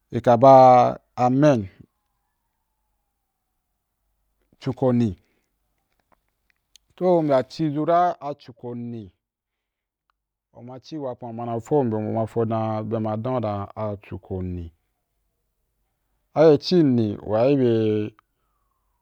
i ka ba a mea chukoni toh u m bya ci zu ra a chukonì u ma ci wapan u ma na fom dan u ma fo dan bea ma dan u dan achukoni, a ye ci ni wa i bea